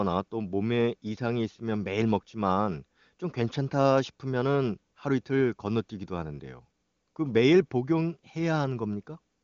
또 몸에 이상이 있으면 매일 먹지만 좀 괜찮다 싶으면은 하루 이틀 건너뛰기도 하는데요. 그 매일 복용해야 하는 겁니까?